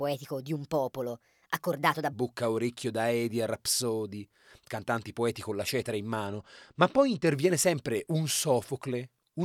poetico di un popolo, accordato da bocca a orecchio da Edi a Rapsodi, cantanti poeti con la cetra in mano, ma poi interviene sempre un Sofocle un